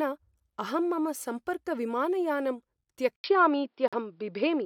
अहं मम सम्पर्कविमानयानं त्यक्ष्यामीत्यहं बिभेमि।